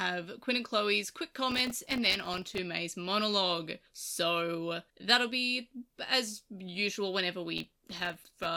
have Quinn and Chloe's quick comments and then on to May's monologue. So, that'll be as usual whenever we have a uh,